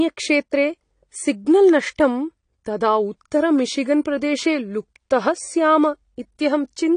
वन्यक्षेत्रे signal नष्टं तदा उत्तरमिशिगन्प्रदेशे लुप्तः स्याम इत्यहं